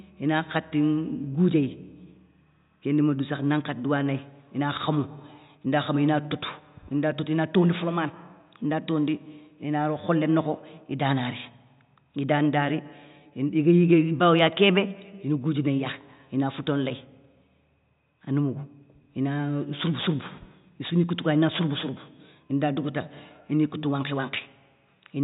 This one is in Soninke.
ina khatin goudiéy, kén ndima dou sakh nan nkhati douwanéy, ina, khamou, inda khamou ina tétou, inda tétou, ina towondi folamané, inda towondi, ina ro kholé nokho, ida na ri. Ida nda ri, ine iga yigué bawouya kébé, ini goudjinéya, ina fouto léy, ana mougou, ina sourbou sourbou, issou ni kitoukou ya ina sourbou sourbou, inda dougouta ini kitou wankhi wankhi,